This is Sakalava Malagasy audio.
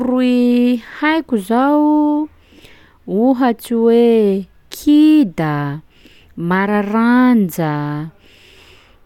fruit haiko zao: ohatsy hoe kida, mararanja,